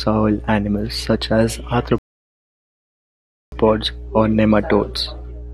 soil animals such as arthropods or nematodes.